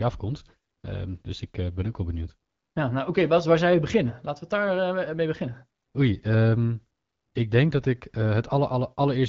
je afkomt. Ehm, dus ik eh, ben ook wel benieuwd. Ja, nou oké, okay, Bas, waar zou je beginnen? Laten we daar eh, mee beginnen. Oei, ehm, ik denk dat ik eh, het aller, allereerste